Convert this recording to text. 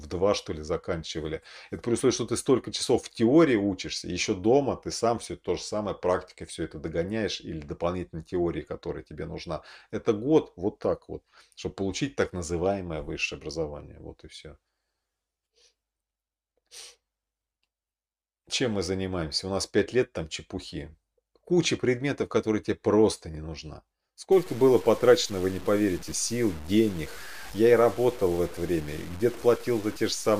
2 что ли заканчивали. Это при условии, что ты столько часов в теории учишься, еще дома ты сам все то же самое, практикой все это догоняешь или дополнительной теории, которая тебе нужна. Это год вот так вот, чтобы получить так называемое высшее образование, вот и все. чем мы занимаемся? У нас 5 лет там чепухи. Куча предметов, которые тебе просто не нужна. Сколько было потрачено, вы не поверите, сил, денег. Я и работал в это время, где-то платил за те же самые